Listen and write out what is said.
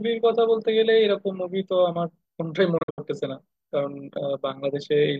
মুভির কথা বলতে গেলে এরকম মুভি তো আমার কোনটাই মনে পড়তেছে না কারণ আহ, বাংলাদেশে এই